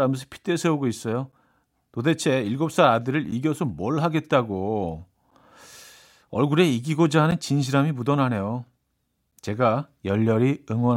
라면서 핏대 세우고 있어요. 도대체 7살 아들을 이겨서 뭘 하겠다고. 얼굴에 이기고자 하는 진실함이 묻어나네요. 제가 열렬히